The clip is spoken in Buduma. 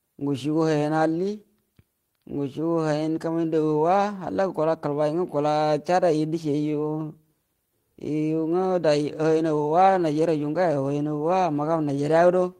nhashi hayau alli ngushi hayah akullu awa wa mukala kəlbai nga gukula chad ai ja dishiyayi ya nga dai hayan awa wa niger raija ngayo hayan awa wa amma gau nigeria do